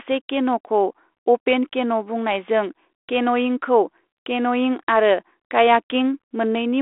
सासे केन'खौ अपेन केन' बुंनायजों केनयिंखौ केन'यिं आरो कायाकिं मोन्नैनि